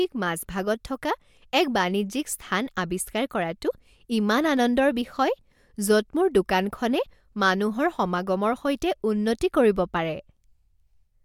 ঠিক মাজভাগত থকা এক বাণিজ্যিক স্থান আৱিষ্কাৰ কৰাটো ইমান আনন্দৰ বিষয়, য'ত মোৰ দোকানখনে মানুহৰ সমাগমৰ সৈতে উন্নতি কৰিব পাৰে।